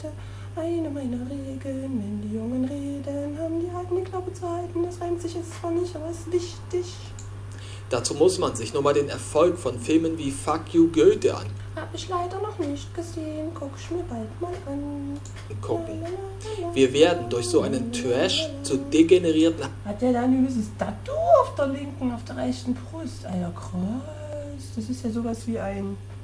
Eine meiner Regeln, wenn die Jungen reden, haben die Alten die Klappe zu halten. Das reimt sich jetzt zwar nicht, aber ist wichtig. Dazu muss man sich nur mal den Erfolg von Filmen wie Fuck You Goethe an. Hab ich leider noch nicht gesehen, guck ich mir bald mal an. Gucken. Wir werden durch so einen Trash zu degenerierten. Hat der da ein gewisses Tattoo auf der linken, auf der rechten Brust? Alter, ah krass. Das ist ja sowas wie ein.